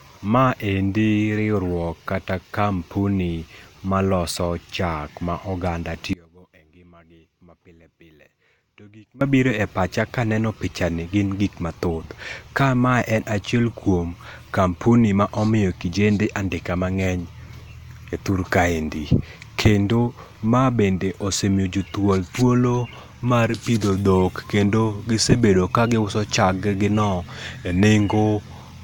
Maendi riwruok kata kampuni maloso chak ma oganda mabiro e pacha kaneno pichani gin gik mathoth. Ka ma en achiel kuom kampuni ma omiyo kijende andika mang'eny e thur kaendi. Kendo ma bende osemiyo jothuol thuolo mar pidho dhok kendo gisebedo ka giuso chag gi no e nengo